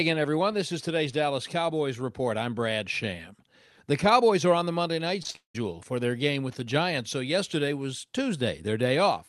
again, everyone. This is today's Dallas Cowboys Report. I'm Brad Sham. The Cowboys are on the Monday night schedule for their game with the Giants, so yesterday was Tuesday, their day off,